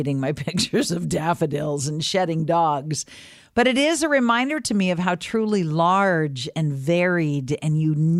my pictures of daffodils and shedding dogs. But it is a reminder to me of how truly large and varied and